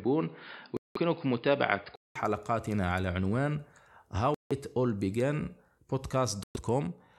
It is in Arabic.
تحبون ويمكنكم متابعة كل حلقاتنا على عنوان how it all began podcast.com